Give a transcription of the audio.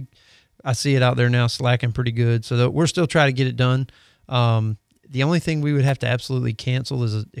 I see it out there now slacking pretty good, so we're still trying to get it done. Um, the only thing we would have to absolutely cancel is